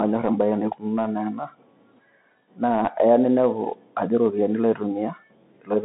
paamanyorr ebae naikununo enaa ena naa Aya ninepu ajo iropiyiani entumia eloito